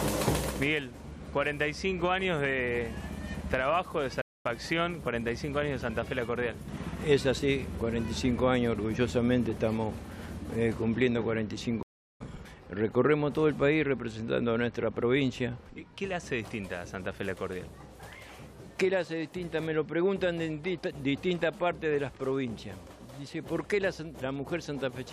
Miguel, 45 años de trabajo, de satisfacción, 45 años de Santa Fe La Cordial. Es así, 45 años, orgullosamente estamos eh, cumpliendo 45 Recorremos todo el país representando a nuestra provincia. ¿Qué le hace distinta a Santa Fe la Cordial? ¿Qué la hace distinta? Me lo preguntan en distintas partes de las provincias. Dice, ¿por qué la, mujer santafecina